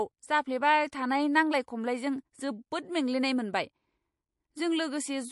जाफ्लेबाय थानाय नांलाय खमलाइजों जोबोद मेंग्लिनाय मोनबाय। जों लोगोसे